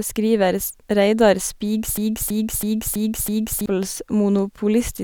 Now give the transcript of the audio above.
beskriver Reidar Spigseth Apples monopolistiske